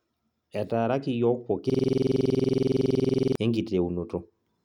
Etaraaki yiok ppokira enkiteunoto